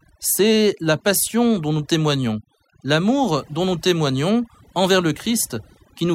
c'est la passion dont nous témoignons, l'amour dont nous témoignons envers le Christ qui nous